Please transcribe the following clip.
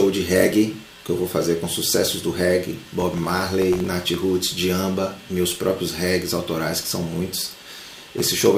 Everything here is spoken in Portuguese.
de reggae que eu vou fazer com sucessos do reggae, Bob Marley, Nat Roots, Diamba, meus próprios reggaes autorais, que são muitos. Esse show